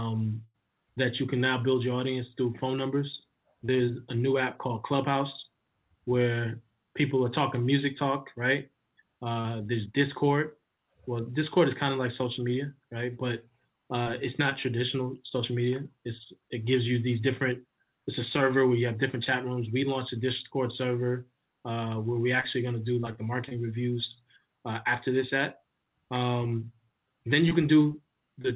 Um, that you can now build your audience through phone numbers. There's a new app called Clubhouse, where people are talking music talk, right? Uh, there's Discord. Well, Discord is kind of like social media, right? But uh, it's not traditional social media. It's it gives you these different. It's a server where you have different chat rooms. We launched a Discord server uh, where we actually going to do like the marketing reviews uh, after this at. Um, then you can do the